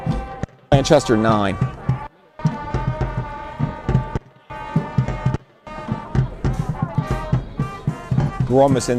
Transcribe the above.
Blanchester nine. We're almost into